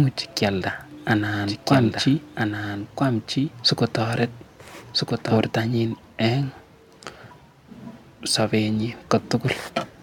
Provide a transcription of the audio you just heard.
imuch kealda anan koam chi si kotaret portonyin en sapenyin ko tugul.